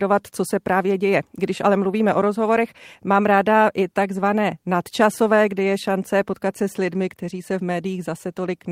co se právě děje. Když ale mluvíme o rozhovorech, mám ráda i takzvané nadčasové, kde je šance potkat se s lidmi, kteří se v médiích zase tolik